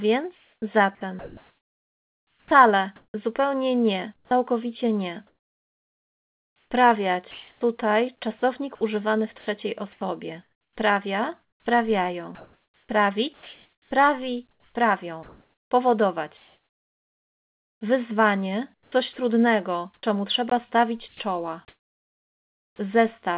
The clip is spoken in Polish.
więc, zatem. Wcale, zupełnie nie, całkowicie nie. Sprawiać tutaj czasownik używany w trzeciej osobie. Sprawia, sprawiają. Sprawić, sprawi, sprawią. Powodować. Wyzwanie coś trudnego, czemu trzeba stawić czoła. Zestaw